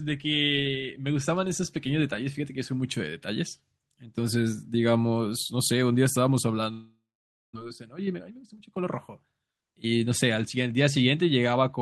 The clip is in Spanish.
de que me gustaban esos pequeños detalles. Fíjate que soy mucho de detalles. Entonces, digamos, no sé, un día estábamos hablando me dicen, oye, me- a mí me gusta mucho el color rojo. Y no sé, al siguiente, día siguiente llegaba